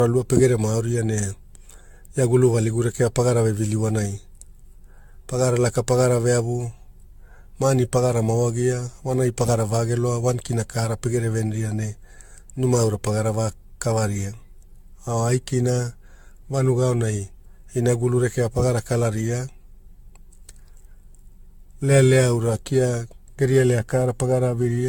lua pegere maoria ne gulu valigu rekea pagara vevili vonai. Pagara laka pagara veavu, maani pagara maoa agira, vonai pagara vaagelora wan kina kjara pegere veniria ne numa aura pagara kalaria. O aikina vanuga aonai inagulu rekea pagara alaria. Lealea aura kia geria lea kara pagara viria